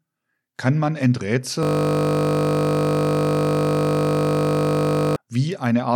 kann man enträtseln, wie eine Art